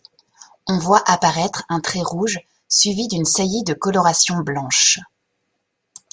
On voit apparaître un trait rouge suivi d'une saillie de coloration blanche.